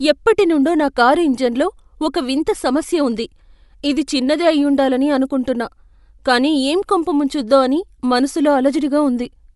ఎప్పటినుండో నా కారు ఇంజిన్లో ఒక వింత సమస్య ఉంది. ఇది చిన్నదే అయ్యుండాలని అనుకుంటున్నా, కానీ ఏం కొంప ముంచుద్దో అని మనసులో అలజడిగా ఉంది.